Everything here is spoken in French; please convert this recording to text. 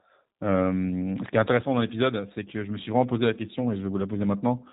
Euh, ce qui est intéressant dans l'épisode, c'est que je me suis vraiment posé la question, et je vais vous la poser maintenant,